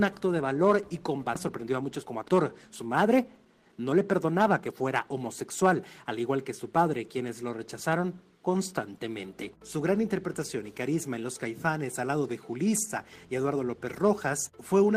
acto de valor y combativo sorprendió a muchos como actor. Su madre no le perdonaba que fuera homosexual, al igual que su padre, quienes lo rechazaron constantemente. Su gran interpretación y carisma en Los Caifanes al lado de Julissa y Eduardo López Rojas fue una